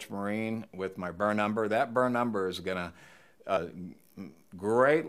ultramarine with my burn umber, that burn umber is going to uh, greatly